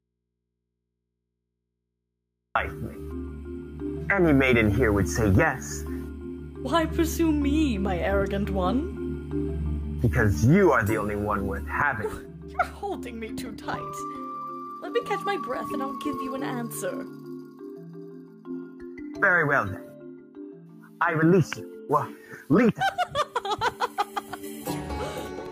life mate. Any maiden here would say yes. Why pursue me, my arrogant one? Because you are the only one worth having. You're holding me too tight. Let me catch my breath and I'll give you an answer. Very well then. I release you. Well, Leetah!